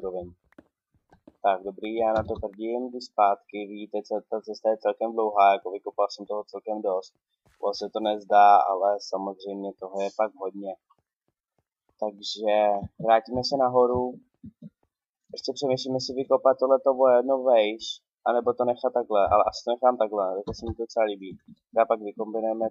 surovin. Tak, dobrý, já na to prdím, jdu zpátky, vidíte, ta cesta je celkem dlouhá, jako vykopal jsem toho celkem dost. Ono se to nezdá, ale samozřejmě toho je pak hodně. Takže vrátíme se nahoru. Ještě přemýšlíme si vykopat tohleto vojedno vejš, anebo to nechat takhle, ale asi to nechám takhle, to se mi to docela líbí. Já pak vykombinujeme